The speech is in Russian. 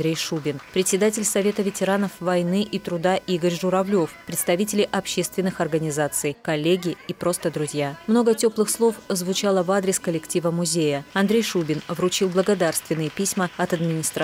Шубин, председатель Совета ветеранов войны и труда Игорь Журавлев, представители общественных организаций, коллеги и просто друзья. Много теплых слов звучало в адрес коллектива музея. Андрей Шубин вручил благодарственные письма от администрации